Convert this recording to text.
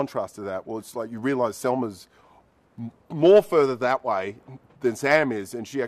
contrast to that. Well, it's like you realize Salma's more further that way than Sam is, and she